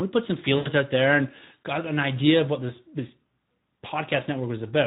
We put some feelers out there and got an idea of what this, this podcast network was about